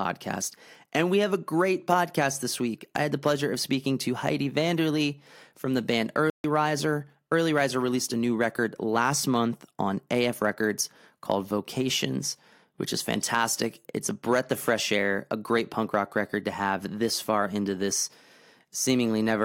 podcast. And we have a great podcast this week. I had the pleasure of speaking to Heidi Vanderlee from the band Early Riser. Early Riser released a new record last month on AF Records called Vocations, which is fantastic. It's a breath of fresh air, a great punk rock record to have this far into this seemingly never